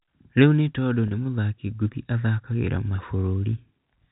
Rĩu Ntando nĩ mũthaki ngũthi ũthakagĩra mabũrũri